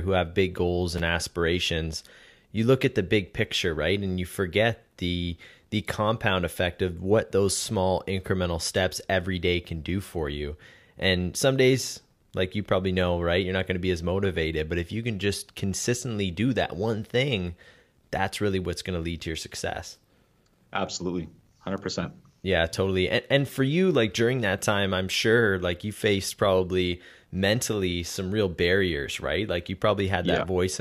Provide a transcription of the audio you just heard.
who have big goals and aspirations, you look at the big picture, right? And you forget the the compound effect of what those small incremental steps every day can do for you. And some days, like you probably know, right? You're not going to be as motivated, but if you can just consistently do that one thing, that's really what's going to lead to your success. Absolutely. 100% yeah totally and, and for you like during that time i'm sure like you faced probably mentally some real barriers right like you probably had that yeah. voice